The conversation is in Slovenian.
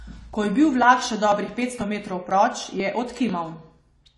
Ko je bil vlak še dobrih petsto metrov proč, je odkimal.